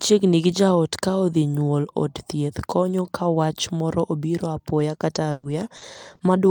machiegni gi jaot ka odhi nyuol od thieth konyo ka wach moro obiro apoya (aruya) ma